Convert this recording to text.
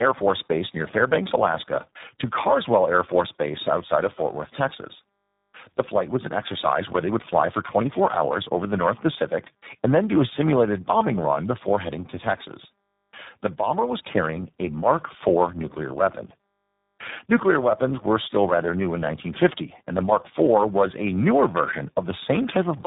Air Force Base near Fairbanks, Alaska, to Carswell Air Force Base outside of Fort Worth, Texas, the flight was an exercise where they would fly for 24 hours over the North Pacific and then do a simulated bombing run before heading to Texas. The bomber was carrying a Mark IV nuclear weapon. Nuclear weapons were still rather new in 1950, and the Mark IV was a newer version of the same type of